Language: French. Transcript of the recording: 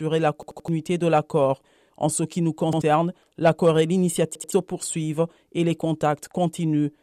assurer la continuité de l'accord. En ce qui nous concerne, l'accord et l'initiative se poursuivent et les contacts continuent,